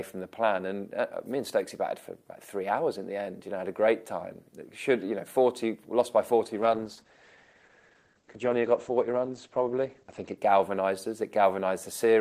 from the plan. And uh, me and Stokesy batted for about three hours in the end. You know, I had a great time. It should you know, 40 lost by 40 runs. Kajani got 40 runs, probably. I think it galvanised us. It galvanised the series.